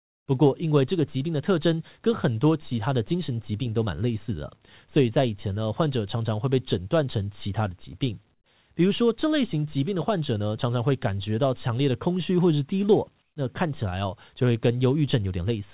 不过，因为这个疾病的特征跟很多其他的精神疾病都蛮类似的，所以在以前呢，患者常常会被诊断成其他的疾病。比如说，这类型疾病的患者呢，常常会感觉到强烈的空虚或者是低落，那看起来哦，就会跟忧郁症有点类似，